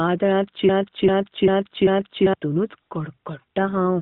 वादळांत शिरकून चिंतुनूच कडकडटां हांव.